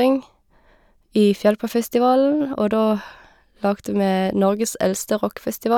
i Fjellparkfestivalen, og da laget vi Norges eldste rockfestival,